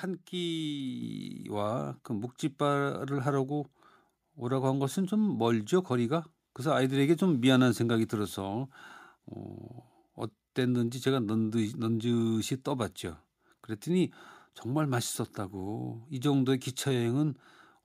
한 끼와 그 묵지발을 하라고 오라고 한 것은 좀 멀죠, 거리가? 그래서 아이들에게 좀 미안한 생각이 들어서, 어, 어땠는지 제가 넌지, 넌지시 떠봤죠. 그랬더니 정말 맛있었다고, 이 정도의 기차여행은